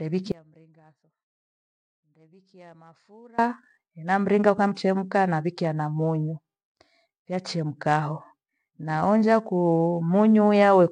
ndewikia mringa tho. Ndewikia mafura na mringa ukamchemka na wikia na munyu, yachemkaho naonja ku munyu